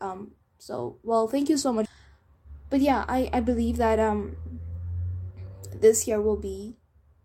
um so well thank you so much but yeah i i believe that um this year will be